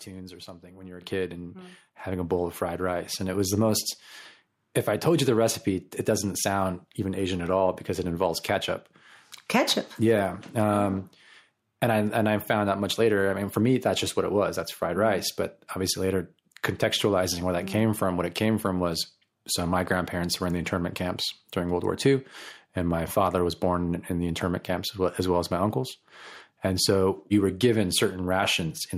cartoons or something when you're a kid and hmm. having a bowl of fried rice, and it was the most. If I told you the recipe, it doesn't sound even Asian at all because it involves ketchup. Ketchup. Yeah. Um, and I and I found out much later. I mean, for me, that's just what it was. That's fried mm-hmm. rice. But obviously, later contextualizing where that mm-hmm. came from, what it came from was so my grandparents were in the internment camps during World War II, and my father was born in the internment camps as well as, well as my uncles. And so you were given certain rations in